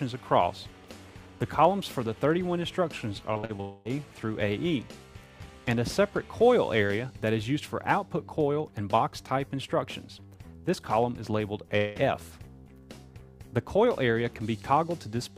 across. The columns for the 31 instructions are labeled A through AE, and a separate coil area that is used for output coil and box type instructions. This column is labeled AF. The coil area can be toggled to display